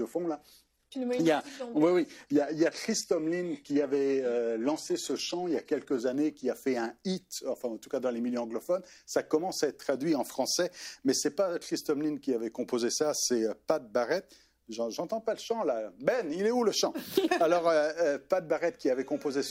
fond là. Il y a, oui, oui. Il y a, Chris Tomlin qui avait euh, lancé ce chant il y a quelques années, qui a fait un hit, enfin, en tout cas dans les milieux anglophones. Ça commence à être traduit en français, mais c'est pas Chris Tomlin qui avait composé ça, c'est euh, Pat Barrett. J'entends pas le chant là. Ben, il est où le chant Alors, euh, Pat Barrett qui avait composé ce